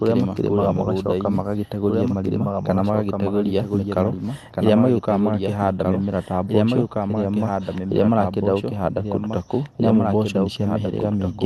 magĩkĩrĩma kũrĩa mĩgũnda-inĩ, kũrĩa makĩrĩmaga magacoka magagĩtegũria marima, kana magagĩtegũria mĩkaro, ĩrĩa magĩũkaga magakĩhanda mĩmera ta mboco, ĩrĩa ma ĩrĩa marakĩenda gũkĩhanda kũndũ ta kũu;